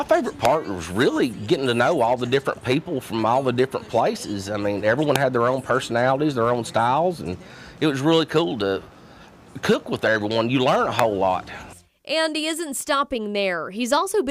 favorite part was really getting to know all the different people from all the different places. I mean, everyone had their own personalities, their own styles, and it was really cool to cook with everyone. You learn a whole lot. And he isn't stopping there. He's also been